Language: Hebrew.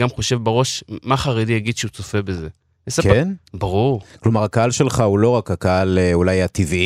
גם חושב בראש, מה חרדי יגיד שהוא צופה בזה? כן? ברור. כלומר, הקהל שלך הוא לא רק הקהל אה, אולי הטבעי